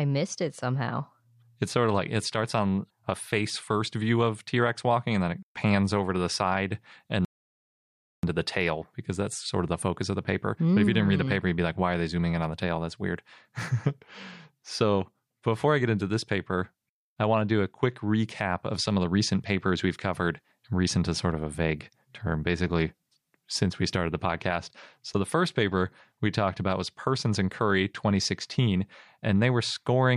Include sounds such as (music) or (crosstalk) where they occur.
missed it somehow. It's sort of like it starts on a face first view of T Rex walking, and then it pans over to the side, and into the tail because that's sort of the focus of the paper. Mm. But if you didn't read the mm. paper, you'd be like, why are they zooming in on the tail? That's weird. (laughs) so before I get into this paper, I want to do a quick recap of some of the recent papers we've covered. Recent is sort of a vague term, basically, since we started the podcast. So the first paper we talked about was Persons and Currie 2016, and they were scoring